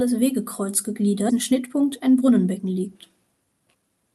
Wegekreuz gegliedert, dessen Schnittpunkt ein Brunnenbecken liegt.